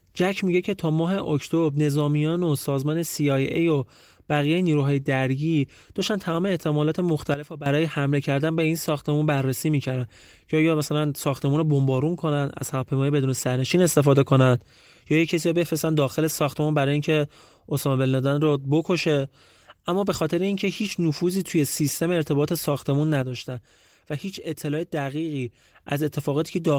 جک میگه که تا ماه اکتبر نظامیان و سازمان CIA و بقیه نیروهای درگی داشتن تمام احتمالات مختلف رو برای حمله کردن به این ساختمون بررسی میکردن یا یا مثلا ساختمون رو بمبارون کنن از هواپیمای بدون سرنشین استفاده کنند یا یه کسی رو بفرستن داخل ساختمون برای اینکه اسامه بن لادن رو بکشه اما به خاطر اینکه هیچ نفوذی توی سیستم ارتباط ساختمون نداشتن و هیچ اطلاع دقیقی از اتفاقاتی که داخل